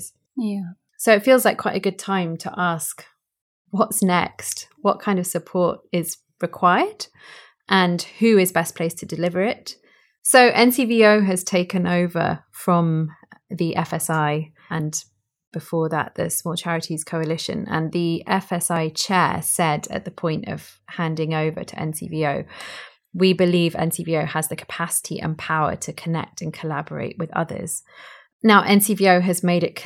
Yeah. So it feels like quite a good time to ask what's next? What kind of support is required? And who is best placed to deliver it? So NCVO has taken over from the FSI and before that, the Small Charities Coalition. And the FSI chair said at the point of handing over to NCVO, we believe NCVO has the capacity and power to connect and collaborate with others. Now, NCVO has made it